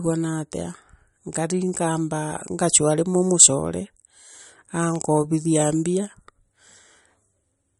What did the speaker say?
natea nkathii nkamba ngachoa rimwe mucore aankobithia mbia